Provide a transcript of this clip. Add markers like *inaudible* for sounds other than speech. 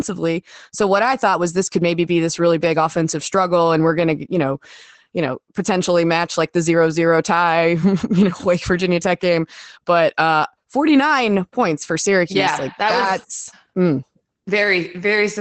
offensively. So what I thought was this could maybe be this really big offensive struggle, and we're gonna you know you know potentially match like the zero zero tie *laughs* you know Wake Virginia Tech game, but uh, forty nine points for Syracuse. Yeah, like that that's. Was- mm. Very, very